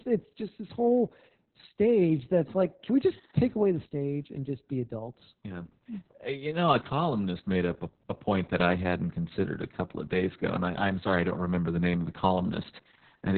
it's just this whole stage that's like, can we just take away the stage and just be adults? Yeah you know, a columnist made up a, a, point that I hadn't considered a couple of days ago, and I, am sorry I don't remember the name of the columnist. And